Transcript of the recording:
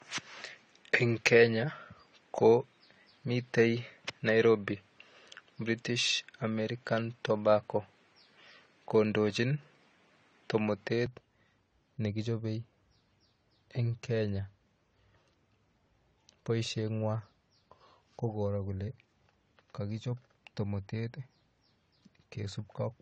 Eng Kenya ko mitei Nairobi British American tobacco kondochin tomotet nekichobei eng Kenya boishet ng'wan ko koro kole kakichop tomotet kesup